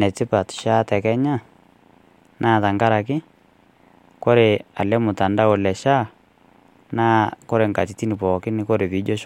tipat SHA te Kenya naa tenkaraki, ore ele lmutandao le SHA naa inkatitin pookin ore pee ijo